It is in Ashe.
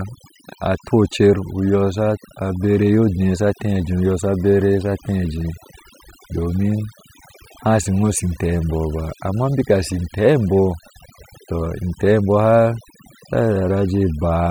toicher ko yan sa bereye dai sa tai je domin han shiyɔɔ shi teh bou ba amma beka shi teh bou sa jeja bara